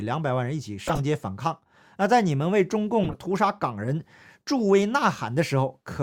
两百万人一起上街反抗。那在你们为中共屠杀港人。助威呐喊的时候，可